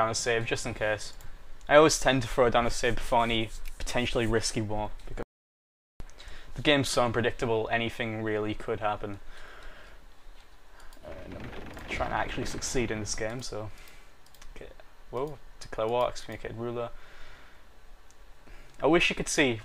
down a save just in case. I always tend to throw down a save before any potentially risky war because, the game's so unpredictable, anything really could happen. And I'm trying to actually succeed in this game, so... Okay. Whoa, declare war, excommunicate ruler. I wish you could see